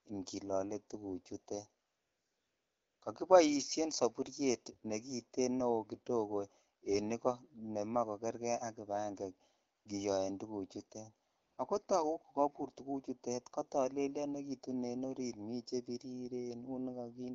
ingilole tuguchutet kakiboishen negiten neo kodogo en ikoo nemoe kokerkei ak kibagegee kiyoen tuguchuton ako tagu kukobur tugutet kotolelyonekitun en saburyet mii chebiriren un nekakinde